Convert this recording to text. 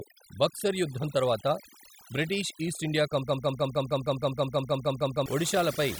బక్సర్ యుద్ధం తరువాత, British East India company ఒడిషాలపై